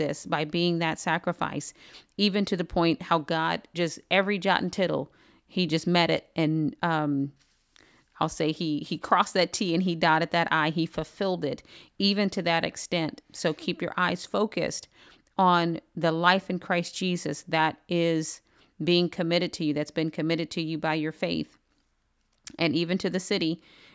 this by being that sacrifice, even to the point how God just every jot and tittle, he just met it. And um, I'll say he, he crossed that T and he dotted that I. He fulfilled it, even to that extent. So keep your eyes focused on the life in Christ Jesus that is being committed to you, that's been committed to you by your faith, and even to the city,